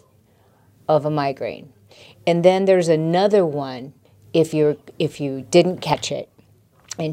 of a migraine. And then there's another one if you if you didn't catch it and